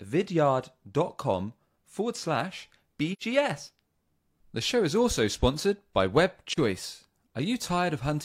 vidyard.com forward slash BGS. The show is also sponsored by Web Choice. Are you tired of hunting